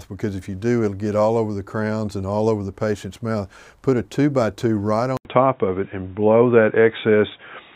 because if you do, it'll get all over the crowns and all over the patient's mouth. Put a 2 by 2 right on top of it and blow that excess